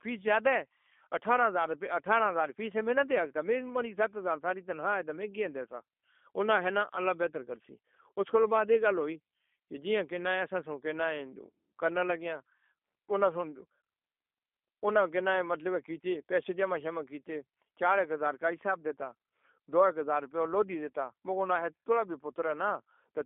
فیس زیادہ اٹھارہ ہزار روپے اٹھارہ ہزار فیس اے۔ میں نہ دیندا، میں سَت ہزار ساری تو نہ آئے، تاں میں گھن حصہ اُنّاں اے نا، اللہ بہتر کرسی۔ اُس دے بعد اک آہل ہوئی کہ جیاں کی نا ایسا سُن کے نا جو کرنا لگ گیا۔ اُنہاں نے کِتنا مطلب کیتے پیسے جمع شمع کیتے۔ چار اک ہزار دا حساب دیندا، دو اک ہزار روپے لودھی دیندا۔ لیکن اُنہاں نے تاں وی پُتر نہ، تاں